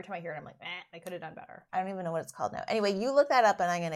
time I hear it, I'm like, eh, I could have done better. I don't even know what it's called now. Anyway, you look that up and I'm going to